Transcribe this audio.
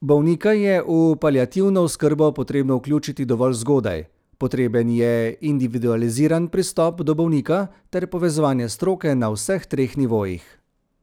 Bolnika je v paliativno oskrbo potrebno vključiti dovolj zgodaj, potreben je individualiziran pristop do bolnika ter povezovanje stroke na vseh treh nivojih.